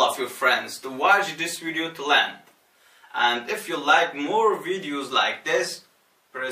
of your friends to watch this video to end and if you like more videos like this press